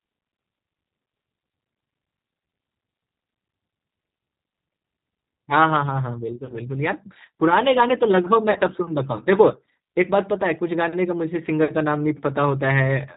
हाँ हाँ हाँ हाँ बिल्कुल बिल्कुल यार पुराने गाने तो लगभग मैं सब सुन रखा हूँ देखो एक बात पता है कुछ गाने का मुझे सिंगर का नाम नहीं पता होता है